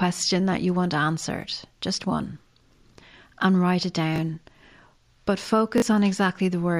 question that you want answered, just one, and write it down but focus on exactly the words